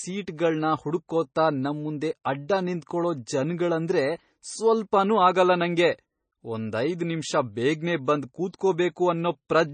ಸೀಟ್ಗಳ್ನ ಹುಡುಕ್ಕೋತಾ ನಮ್ಮುಂದೆ ಅಡ್ಡ ನಿಂತ್ಕೊಳೋ ಜನ್ಗಳಂದ್ರೆ ಸ್ವಲ್ಪನೂ ಆಗಲ್ಲ ನಂಗೆ, ಒಂದೈದ್ ನಿಮ್ಷ ಬೇಗ್ನೇ ಬಂದ್ ಕೂತ್ಕೋಬೇಕು ಅನ್ನೋ ಪ್ರಜ್ಞೆ